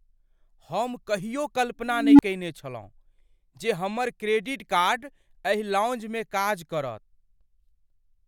हम कहियो कल्पना कयने छलहुँ जे हमर क्रेडिट कार्ड एहि लाउंजमे काज करत!